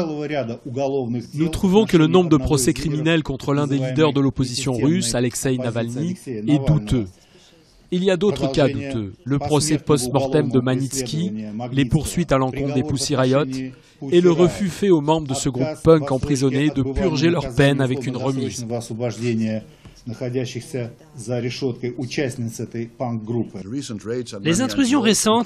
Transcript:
Nous trouvons que le nombre de procès criminels contre l'un des leaders de l'opposition russe, Alexei Navalny, est douteux. Il y a d'autres cas douteux, le procès post-mortem de Manitsky, les poursuites à l'encontre des Pussy Riot et le refus fait aux membres de ce groupe punk emprisonné de purger leur peine avec une remise. Les intrusions récentes